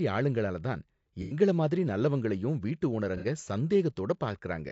ஆளுங்களால தான் எங்கள மாதிரி நல்லவங்களயும் வீட்டு ஓனருங்க சந்தேகத்தோட பார்க்கறாங்க